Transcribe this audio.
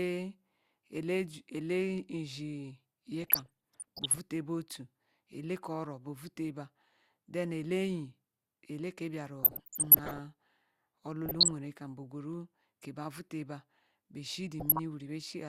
eleji nji nyekam boh oʊute bah otu eleke oro beh beh vute bah them ndo enyi eleke bia ru olulu nwere kam bah gweru nkeh bah vute bah shi the mini wuri weh eshila